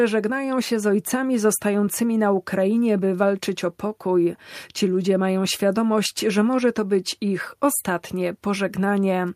żegnają się z ojcami zostającymi na Ukrainie, by walczyć o pokój. Ci ludzie mają świadomość, że może to być ich ostatnie pożegnanie,